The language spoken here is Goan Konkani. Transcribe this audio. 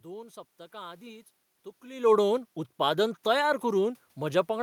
दोन सप्तकां आदींच तकली लडोवन उत्पादन तयार करून म्हज्या पंगडान